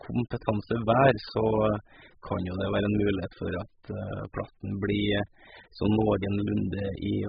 kompetanse hver, så kan jo det være en mulighet for at platten blir sånn nogenlunde i